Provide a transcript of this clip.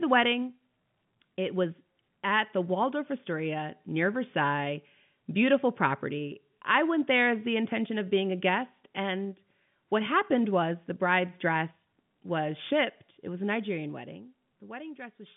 the wedding. It was at the Waldorf Astoria near Versailles. Beautiful property. I went there as the intention of being a guest. And what happened was the bride's dress was shipped. It was a Nigerian wedding. The wedding dress was